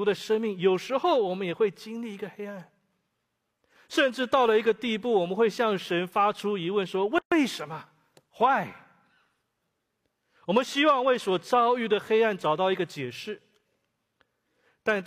的生命，有时候我们也会经历一个黑暗，甚至到了一个地步，我们会向神发出疑问：说为什么坏？我们希望为所遭遇的黑暗找到一个解释。但